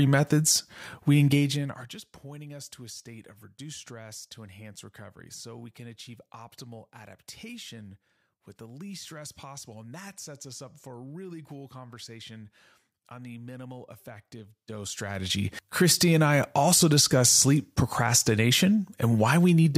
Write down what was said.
methods we engage in are just pointing us to a state of reduced stress to enhance recovery so we can achieve optimal adaptation with the least stress possible. And that sets us up for a really cool conversation on the minimal effective dose strategy. Christie and I also discuss sleep procrastination and why we need